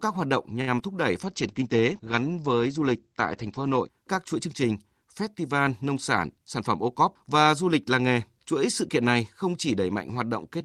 các hoạt động nhằm thúc đẩy phát triển kinh tế gắn với du lịch tại thành phố Hà Nội, các chuỗi chương trình, festival nông sản, sản phẩm ô cóp và du lịch làng nghề Chuỗi sự kiện này không chỉ đẩy mạnh hoạt động kết